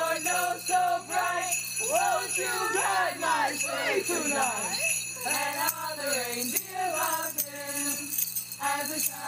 your nose so bright, won't you guide my sleigh tonight? And all the reindeer loved him as they shouted